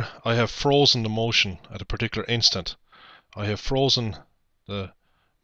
I have frozen the motion at a particular instant. I have frozen the